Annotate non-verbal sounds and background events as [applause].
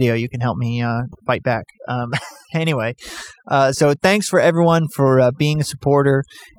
video, you can help me uh, fight back. Um, [laughs] [laughs] anyway, uh, so thanks for everyone for uh, being a supporter